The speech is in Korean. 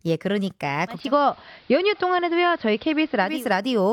예 그러니까 걱정 마시고 연휴 동안에도요. 저희 KBS 라디오